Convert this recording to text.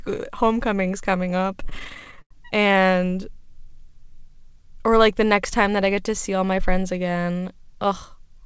homecoming's coming up. And or like the next time that I get to see all my friends again Ugh.